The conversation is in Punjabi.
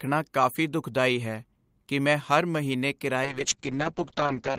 ਕਾਫ਼ੀ ਦੁਖਦਾਈ ਹੈ ਕਿ ਮੈਂ ਹਰ ਮਹੀਨੇ ਕਿਰਾਏ ਵਿੱਚ ਕਿੰਨਾ ਭੁਗਤਾਨ ਕਰ